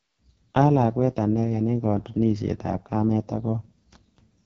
Alakwet anekei eng katunisiet ab kamet ak kon